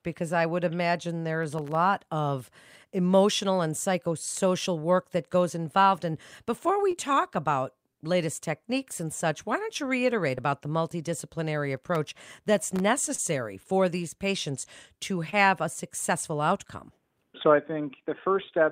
because I would imagine there is a lot of emotional and psychosocial work that goes involved. And before we talk about latest techniques and such, why don't you reiterate about the multidisciplinary approach that's necessary for these patients to have a successful outcome? So I think the first step,